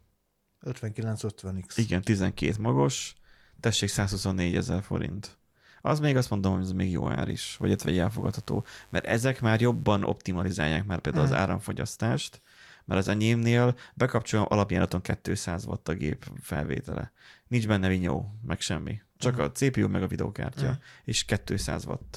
5950X. Igen, 12 magos, tessék 124 ezer forint. Az még azt mondom, hogy ez még jó ár is, vagy egy elfogadható, mert ezek már jobban optimalizálják már például az mhm. áramfogyasztást, mert az enyémnél bekapcsolom alapjáraton 200 watt a gép felvétele. Nincs benne vinyó, meg semmi. Csak uh a CPU, meg a videókártya, uh és 200 watt.